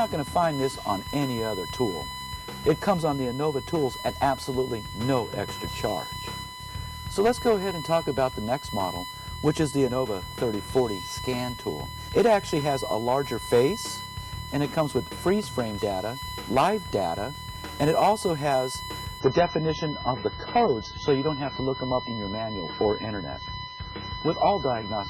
not going to find this on any other tool. It comes on the Innova tools at absolutely no extra charge. So let's go ahead and talk about the next model, which is the Innova 3040 scan tool. It actually has a larger face, and it comes with freeze frame data, live data, and it also has the definition of the codes so you don't have to look them up in your manual or internet. With all diagnostic